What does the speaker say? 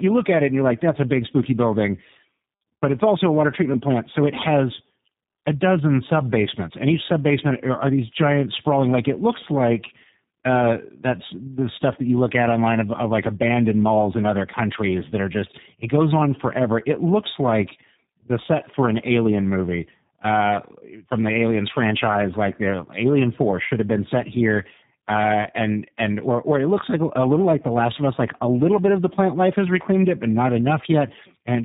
you look at it and you're like, that's a big spooky building, but it's also a water treatment plant, so it has a dozen sub basements, and each sub basement are, are, these giant sprawling like it looks like uh, that's the stuff that you look at online of, of like abandoned malls in other countries that are just it goes on forever. It looks like the set for an Alien movie uh, from the Aliens franchise, like the Alien Four should have been set here. Uh, and and or or it looks like a little like The Last of Us, like a little bit of the plant life has reclaimed it, but not enough yet, and it